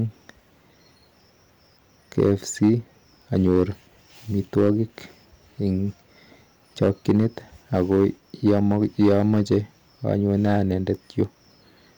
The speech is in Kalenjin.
anyonee missing yutook ko nguni kamokochameenyuun